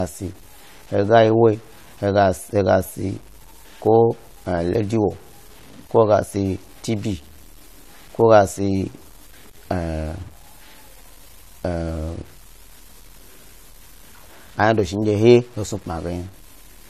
sni, he ga yi ewo yi he ga sni redio, ko he ga sni tibi, ko he sni eh eh a ynado zhi ndye he he snu pyma ge,